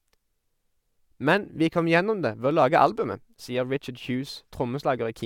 Men vi kom gjennom det ved å lage albumet, sier Richard Hughes, trommeslager i